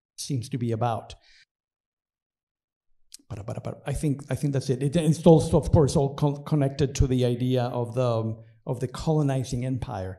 seems to be about. But, but, but I think I think that's it. it it's also, of course, all connected to the idea of the um, of the colonizing empire